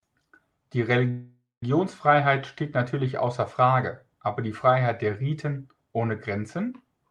Die Religionsfreiheit steht natürlich außer Frage, aber die Freiheit der Riten, ohne Grenzen?